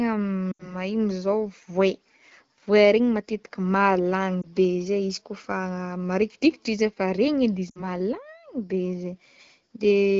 tegna maîmbo zao voay, voay regny mateetiky malagny be zay izy kaofa marikidrikitry izy efa regny edy izy malagny be izy e, de